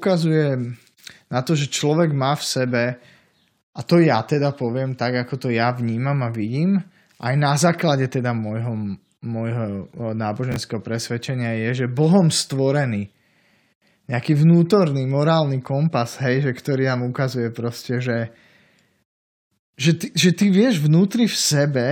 poukazuje na to, že človek má v sebe, a to ja teda poviem tak, ako to ja vnímam a vidím, aj na základe teda môjho, môjho náboženského presvedčenia je, že Bohom stvorený nejaký vnútorný morálny kompas, hej, že ktorý nám ukazuje proste, že, že, ty, že ty vieš vnútri v sebe,